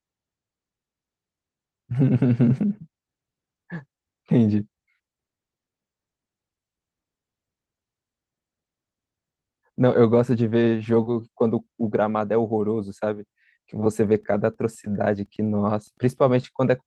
Entendi. Não, eu gosto de ver jogo quando o gramado é horroroso, sabe? Que você vê cada atrocidade que, nossa, principalmente quando é